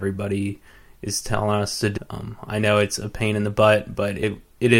everybody is telling us to Um, I know it's a pain in the butt, but it it